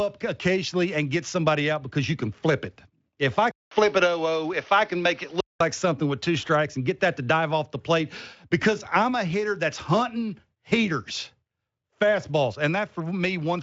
up occasionally and get somebody out because you can flip it. If I can flip it 0 if I can make it look like something with two strikes and get that to dive off the plate, because I'm a hitter that's hunting heaters fastballs. And that for me, one